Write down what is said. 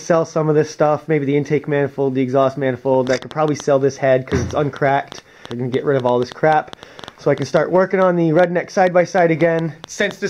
sell some of this stuff, maybe the intake manifold, the exhaust manifold. I could probably sell this head because it's uncracked. I'm going to get rid of all this crap so I can start working on the redneck side-by-side -side again. Since this